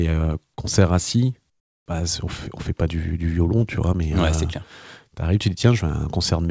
euh, concert assis, bah, on, fait, fait pas du, violon, tu vois, mais. Ouais, euh, c'est clair. T'arrives, tu dis tiens, je vais à un concert de